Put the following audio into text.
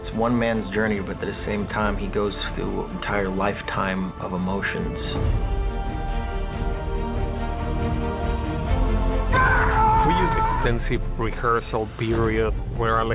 It's one man's journey, but at the same time, he goes through an entire lifetime of emotions. We use extensive rehearsal period where